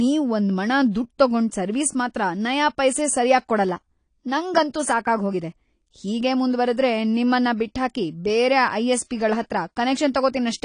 ನೀವ್‌ ಒಂದ್ಮಣ ದುಡ್ಡ್‌ ತಗೊಂಡ್‌ ಸರ್ವಿಸ್‌ ಮಾತ್ರ ನಯಾಪೈಸೆ ಸರ್ಯಾಗ್‌ ಕೊಡಲ್ಲ, ನಂಗಂತೂ ಸಾಕಾಗ್ಹೋಗಿದೆ, ಹೀಗೇ ಮುಂದ್ವರೆದ್ರೆ ನಿಮ್ಮನ್ನ ಬಿಟ್ಹಾಕಿ ಬೇರೆ ಐ.ಎಸ್.ಪಿ.ಗಳ್ಹತ್ರ ಕನೆಕ್ಷನ್ ತಗೊತೀನಷ್ಟೇ.